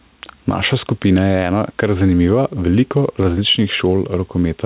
Naša skupina je ena kar zanimiva, veliko različnih šol rokometa